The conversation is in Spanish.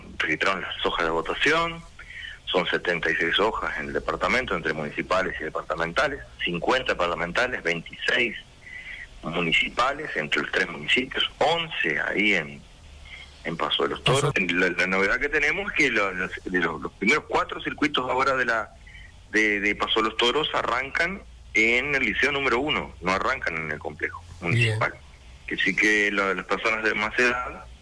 registraron las hojas de votación, son 76 hojas en el departamento, entre municipales y departamentales, 50 parlamentales, 26 municipales entre los tres municipios, 11 ahí en, en Paso de los Toros. La, novedad que tenemos es que los, primeros cuatro circuitos ahora de, la, de, Paso de los Toros arrancan en el liceo número uno, no arrancan en el complejo municipal. Así sí que las personas de más edad